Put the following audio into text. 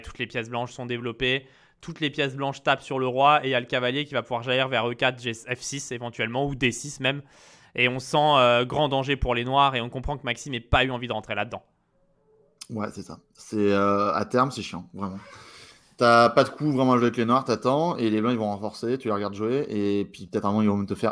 toutes les pièces blanches sont développées. Toutes les pièces blanches tapent sur le roi et il y a le cavalier qui va pouvoir jaillir vers E4, F6 éventuellement, ou D6 même. Et on sent grand danger pour les noirs et on comprend que Maxime n'ait pas eu envie de rentrer là-dedans. Ouais, c'est ça. C'est euh, à terme, c'est chiant, vraiment. T'as pas de coup vraiment à jouer avec les noirs, t'attends, et les blancs ils vont renforcer, tu les regardes jouer, et puis peut-être un moment ils vont même te faire